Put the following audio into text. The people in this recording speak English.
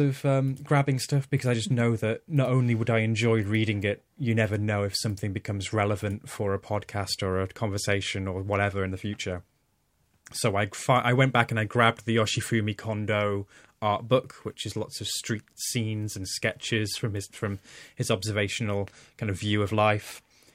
of um, grabbing stuff because I just know that not only would I enjoy reading it, you never know if something becomes relevant for a podcast or a conversation or whatever in the future. So I I went back and I grabbed the Yoshifumi Kondo art book, which is lots of street scenes and sketches from his from his observational kind of view of life,